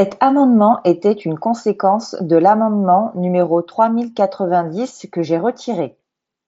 amendement était une conséquence de l’amendement numéro trois mille quatre-vingt-dix, que j’ai retiré.